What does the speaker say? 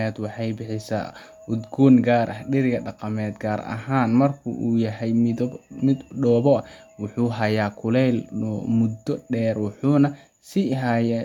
waxay bixisaa udgoon gaar ah dheriga dhaqameed gaar ahaan marku yahay mid dooba wuxu haya kuleel mudo dheer wuxuna si haya